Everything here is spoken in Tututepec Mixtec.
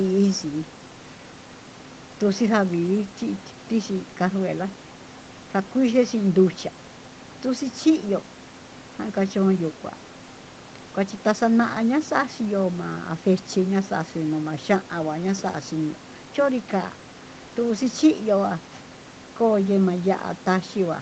xii tuxii chavinxi chíxi cajuela, jakuixe xin nduchiá tuxhi chiyo'ó jankachón yo'ó kuá kuachi taxaña xa'á axhioma'a xexhiña'a xa'a xaxhi xoma'a xa'a nguaña'a, xaxhi yonrí ka'á tuxhi chiyo'o há koyee mayatá xhihua